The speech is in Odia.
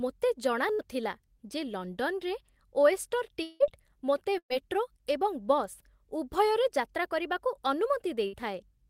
ମୋତେ ଜଣା ନଥିଲା ଯେ ଲଣ୍ଡନରେ 'ଓଏଷ୍ଟର୍' ଟିକେଟ୍ ମୋତେ ମେଟ୍ରୋ ଏବଂ ବସ୍ ଉଭୟରେ ଯାତ୍ରା କରିବାକୁ ଅନୁମତି ଦେଇଥାଏ।